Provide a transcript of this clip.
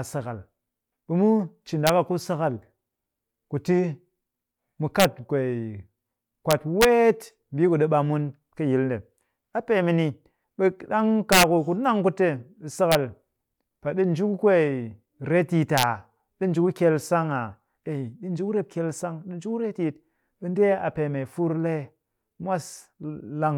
sakal. ɓe mu cin ɗak a ku sakal kuti mu kat kwee kwat weet mbii ku ɗi ɓam mun kɨ yilnde. A pee mɨni, ɓe ɗang kaaku ku nang ku te sakal pa ɗi nji ku kwee retyit aa? Ɗi nji ku kyel sang aa? Ei, ɗi nji ku rep kyel sang. ɗi nji ku retyit. ɓe ndee a pee mee fur lee. Mwas, lang